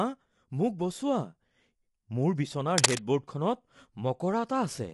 মোক বচোৱা! মোৰ বিচনাৰ হেডবৰ্ডখনত মকৰা এটা আছে!